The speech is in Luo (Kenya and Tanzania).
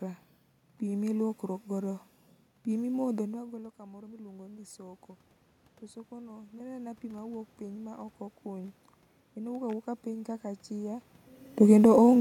. Pi miluokruok godo. Pi mar modho ne wagolo kamoro miluongo ni soko. To sokono, ne en aena pi mawuok piny maok okuny. En owuok awuoka piny kaka achiya to kendo oonge